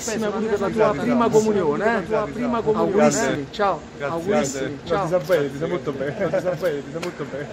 sono Andrea Sandino, tantissimi auguri per la tua sa, prima sa. comunione. Eh? Augurissimi, Grande. ciao. Grazie, grazie. No, ti sa bene, ti sa molto